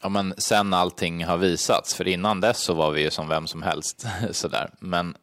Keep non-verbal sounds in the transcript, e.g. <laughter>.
ja, men sen allting har visats, för innan dess så var vi ju som vem som helst. <laughs> Så där. Men,